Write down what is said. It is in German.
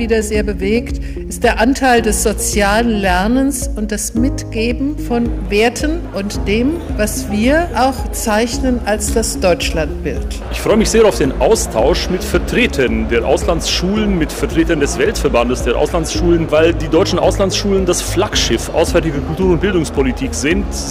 wieder sehr bewegt, ist der Anteil des sozialen Lernens und das Mitgeben von Werten und dem, was wir auch zeichnen als das Deutschlandbild. Ich freue mich sehr auf den Austausch mit Vertretern der Auslandsschulen Schulen, mit Vertretern des Weltverbandes der Auslandsschulen, weil die deutschen Auslandsschulen das Flaggschiff auswärtiger Kultur- und Bildungspolitik sind.